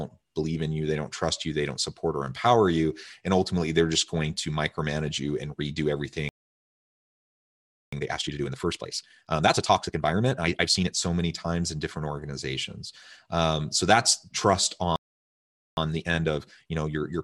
don't believe in you they don't trust you they don't support or empower you and ultimately they're just going to micromanage you and redo everything they asked you to do in the first place um, that's a toxic environment. I, have seen it so many times in different organizations. Um, so that's trust on the end of you know your your